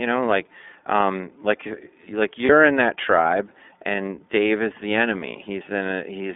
you know like um, like like you're in that tribe and Dave is the enemy. He's in a, he's